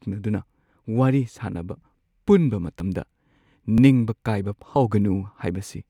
ꯐꯣꯡꯗꯣꯛꯅꯗꯨꯅ ꯋꯥꯔꯤ ꯁꯥꯅꯕ ꯄꯨꯟꯕ ꯃꯇꯝꯗ ꯅꯤꯡꯕ ꯀꯥꯏꯕ ꯐꯥꯎꯒꯅꯨ ꯍꯥꯏꯕꯁꯤ